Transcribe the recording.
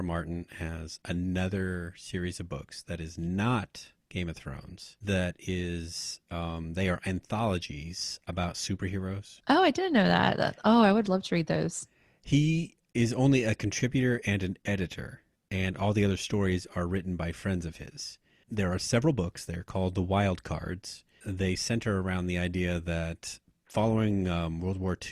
Martin has another series of books that is not Game of Thrones. That is, um, they are anthologies about superheroes. Oh, I didn't know that. Oh, I would love to read those. He is only a contributor and an editor, and all the other stories are written by friends of his. There are several books. They're called the Wild Cards, they center around the idea that following um, World War